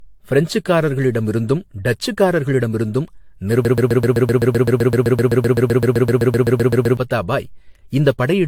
பிரெஞ்சுக்காரர்களிடமிருந்தும் டச்சுக்காரர்களிடமிருந்தும் நிர்வாக தபதாபாய் இந்தப்